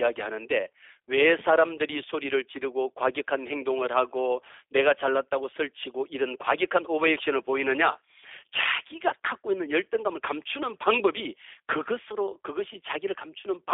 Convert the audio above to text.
이야기하는데 왜 사람들이 소리를 지르고 과격한 행동을 하고 내가 잘났다고 설치고 이런 과격한 오버액션을 보이느냐? 자기가 갖고 있는 열등감을 감추는 방법이 그것으로 그것이 자기를 감추는